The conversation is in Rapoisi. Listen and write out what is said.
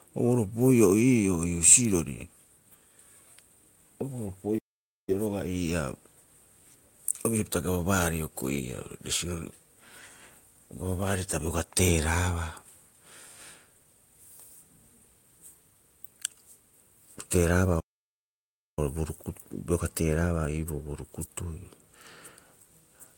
Oira o ii'oo ii husirori, o bo opoi'oo roga'a ii'aa, o bisio pita gavamant hioko'i iiraa gavamant ta bioga teera'abaa. A o teera'abaa oo'ore bo rukutu bioga teera'abaa iiboo bo rukutui.